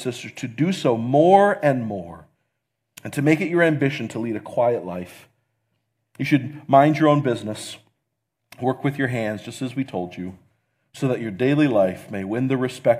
sisters, to do so more and more, and to make it your ambition to lead a quiet life you should mind your own business, work with your hands, just as we told you, so that your daily life may win the respect